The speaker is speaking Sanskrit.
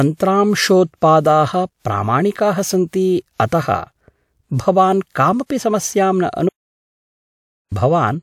तन्त्रांशोत्पादाः प्रामाणिकाः सन्ति अतः भवान् कामपि समस्यां न भवान्